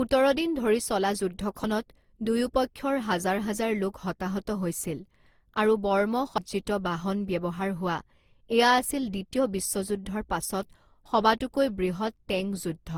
সোতৰ দিন ধৰি চলা যুদ্ধখনত দুয়োপক্ষৰ হাজাৰ হাজাৰ লোক হতাহত হৈছিল আৰু বৰ্মসজ্জিত বাহন ব্যৱহাৰ হোৱা এয়া আছিল দ্বিতীয় বিশ্বযুদ্ধৰ পাছত সবাতোকৈ বৃহৎ টেঙ্ক যুদ্ধ।